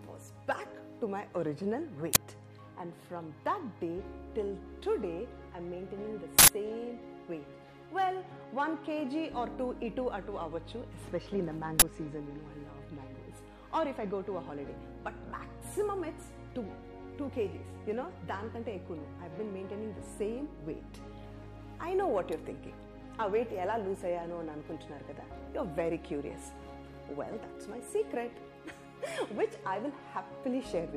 was back to my original weight and from that day till today I'm maintaining the same weight. Well, 1 kg or 2 itu atu avachu, especially in the mango season, you know I love mangoes. Or if I go to a holiday, but maximum it's 2, 2 kgs, you know, danikante ekunu. I've been maintaining the same weight. I know what you're thinking. ఆ weight ఎలా lose అయ్యాను అని అనుకుంటున్నారు కదా you are very curious well that's my secret which I will happily share